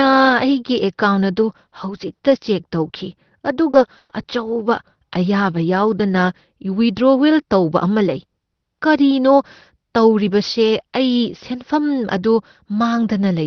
ꯑꯩꯒꯤ ꯑꯦꯀꯥꯎꯟꯠ ꯑꯗꯨ ꯍꯧꯖꯤꯛꯇ ꯆꯦꯛ ꯇꯧꯈꯤ ꯑꯗꯨꯒ ꯑꯆꯧꯕ, ꯑꯌꯥꯕ ꯌꯥꯎꯗꯅ ꯋꯤꯗ꯭ꯔꯣꯋꯦꯜ ꯇꯧꯕ ꯑꯃ ꯂꯩ꯫ ꯀꯔꯤꯅꯣ ꯊꯧꯔꯤꯕꯁꯦ? ꯑꯩꯒꯤ ꯁꯦꯟꯐꯝ ꯑꯗꯨ ꯃꯥꯡꯗꯅ